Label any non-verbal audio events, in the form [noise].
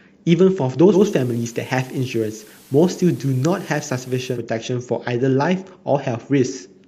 even for [noise] those families that have insurance most still do not have sufficient protection for either life or health risks